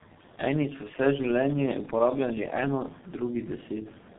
Eni so vse življenje uporabljali eno, drugi deset.